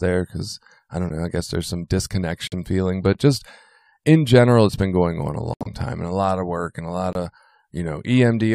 there because I don't know, I guess there's some disconnection feeling, but just in general, it's been going on a long time and a lot of work and a lot of, you know,